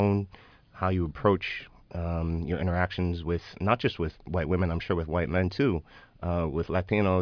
tone how you approach um, your interactions with not just with white women i'm sure with white men too uh, with latinos